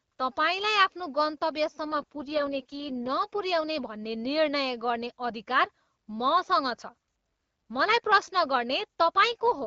तपाईँलाई आफ्नो गन्तव्यसम्म पुऱ्याउने कि नपुऱ्याउने भन्ने निर्णय गर्ने अधिकार मसँग छ। मलाई प्रश्न गर्ने तपाईँ को हो?